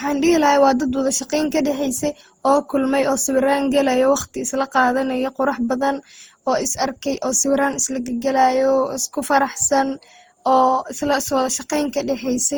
Waxan dihi lahay wa dad wadashaqeyn kadhexeysey oo kulmey oo sawiran galayo waqti silaqadanayo qurux badan oo is arkey oo sawiran islagalayo oo iskufaraxsan oo wadashaqeyn kadexeysey